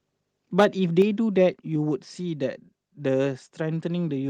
but if they do that you would see that the strengthen the